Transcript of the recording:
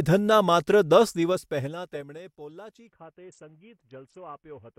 નિધનના માત્ર દસ દિવસ પહેલાં તેમણે પોલ્લાચી ખાતે સંગીત જલસો આપ્યો હતો.